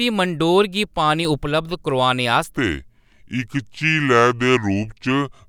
मंडोर गी पानी उपलब्ध करोआने आस्तै इक झीलै दे रूप च